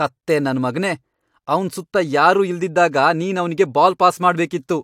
ಕತ್ತೆ ನನ್ಮಗ್ನೇ.. ಅವ್ನ್ ಸುತ್ತ ಯಾರೂ ಇಲ್ದಿದ್ದಾಗ ನೀನ್ ಅವ್ನಿಗೆ ಬಾಲ್ ಪಾಸ್ ಮಾಡ್ಬೇಕಿತ್ತು.